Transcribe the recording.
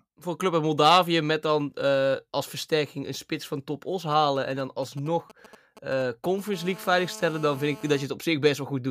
Voor een club uit Moldavië met dan eh, als versterking een spits van Top Os halen. En dan alsnog eh, Conference League veiligstellen. Dan vind ik dat je het op zich best wel goed doet,